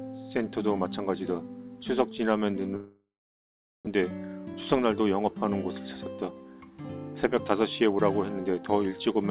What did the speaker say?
센터도 마찬가지다. 추석 지나면 늦는다. 군데 추석날도 영업하는 곳을 찾았다. 새벽 5시에 오라고 했는데 더 일찍